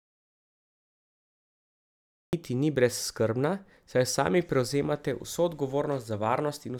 niti ni brezskrbna, saj sami prevzemate vso odgovornost za varnost in